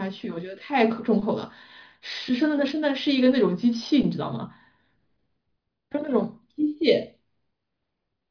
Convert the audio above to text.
下去，我觉得太可重口了。是生的，生的是一个那种机器，你知道吗？